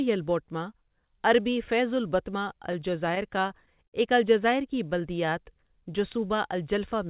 یل بوٹما عربی فيض البطمة الجزائر کا ایک الجزائر کی بلدیات جو صوبہ الجلفہ